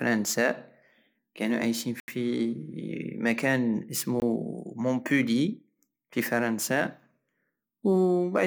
فرانسى كانو عايشينوفي مكان اسمو مونبوليي في فرنسى ومبعد